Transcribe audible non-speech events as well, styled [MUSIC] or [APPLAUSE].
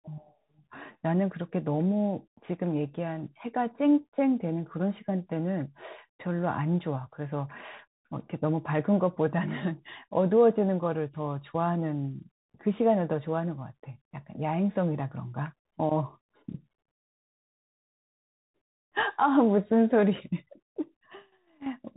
어. 나는 그렇게 너무 지금 얘기한 해가 쨍쨍 되는 그런 시간대는 별로 안 좋아. 그래서 어, 이렇게 너무 밝은 것보다는 [LAUGHS] 어두워지는 거를 더 좋아하는, 그 시간을 더 좋아하는 것 같아. 약간 야행성이라 그런가? 어. [LAUGHS] 아, 무슨 소리. [LAUGHS]